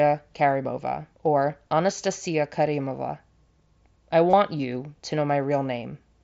Karimova or Anastasia Karimova. I want you to know my real name.